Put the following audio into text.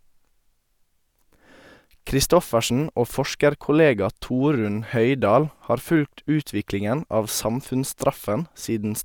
Kristoffersen og forskerkollega Torunn Højdahl har fulgt utviklingen av samfunnsstraffen siden